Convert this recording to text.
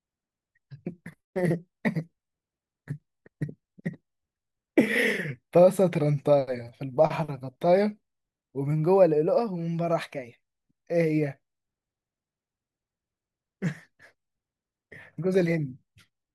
طاسة ترنطاية في البحر غطاية ومن جوه لؤلؤة ومن بره حكاية ايه هي جوز الهند